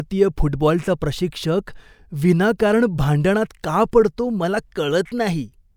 भारतीय फुटबॉलचा प्रशिक्षक विनाकारण भांडणात का पडतो मला कळत नाही.